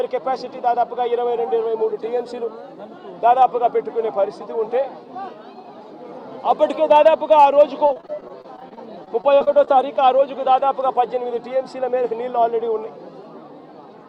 capacity దాదాపుగా ఇరవై రెండు ఇరవై మూడు టీఎంసీలు దాదాపుగా పెట్టుకునే పరిస్థితి ఉంటే అప్పటికే దాదాపుగా ఆ రోజుకు ముప్పై ఒకటో తారీఖు ఆ రోజుకు దాదాపుగా పద్దెనిమిది టీఎంసీల మేరకు నీళ్ళు ఆల్రెడీ ఉన్నాయి